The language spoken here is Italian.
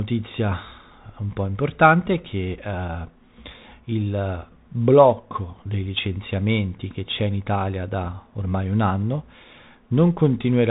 notizia un po' importante è che eh, il blocco dei licenziamenti che c'è in Italia da ormai un anno non continuerà